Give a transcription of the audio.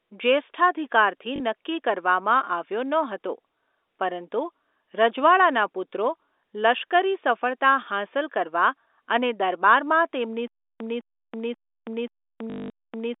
જ્યેષ્ઠાધિકારથી નક્કી કરવામાં આવ્યો ન હતો, પરંતુ રજવાડાના પુત્રો લશ્કરી સફળતા હાંસલ કરવા અને દરબારમાં તેમની